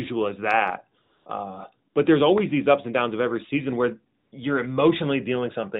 unusual as that, uh, but there's always these ups and downs of every season where you're emotionally dealing something.